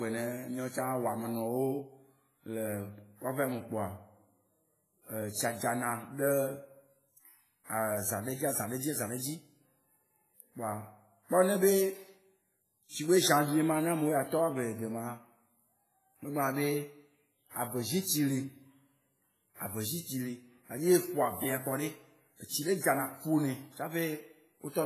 gbe me mía wɔamenɔwó le kɔƒea me kpoa, etia dza na ɖe azã ɖe dzi azã ɖe dzi azã ɖe dzi. Kpoa kpɔ ne nye be sigbe janvier mawó nene, amewo ya tɔ agble dede ma, wó gblɔ na be avezĩtsi li. Avezĩtsi, c'est-à-dire, eƒo avea kɔɖi, etsi ɖe dza na ƒonɛ, tsaƒe wó tɔ